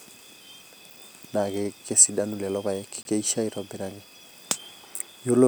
naa kesidanu lelo paek keisho aitobiraki yiolo